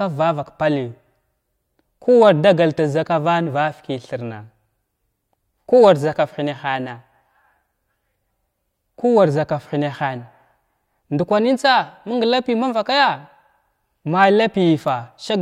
va vak palla kuwar dagal da zaka fan vavaki thurna kuwar zakaf hənahana kuwar zakaf hənahan ndakwanəntsa məng lapi ma vakaya may lapiyfa sagəl